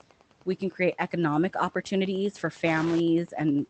we can create economic opportunities for families and